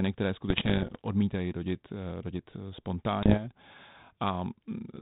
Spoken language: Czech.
ženy, které skutečně odmítají rodit, eh, rodit spontánně a mm,